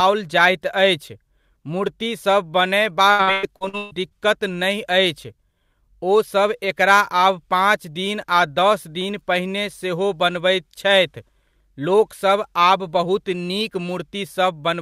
जाइत अछि। मूर्तिसभ बनयबामे कोनो दिक्कति नहि अछि। ओसभ एकरा आब पाँच दिन आ दस दिन पहिने सेहो बनबैत छथि। लोकसभ आब बहुत नीक मूर्तिसभ